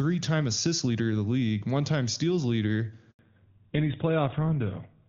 three time assist leader of the league, one time steals leader, and he's playoff Rondo.